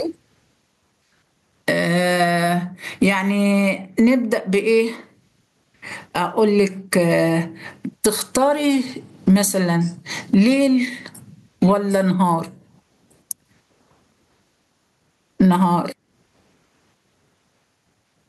أه يعني نبدأ بإيه اقول لك آه، تختاري مثلا ليل ولا نهار نهار